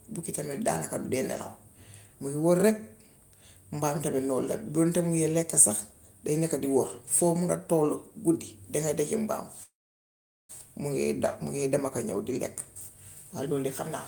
Bukki tamit daanaka du dee nelaw, muy wër rekk. Mbaam tamit noon la. Bu dunta mu ngee lekk sax day nekka di wax. Foo mun a tollu guddi danga dégga mbaam. Mu ngee daw, mu ngee dem ka ñów, di lekk waaw loolu de xam naa ko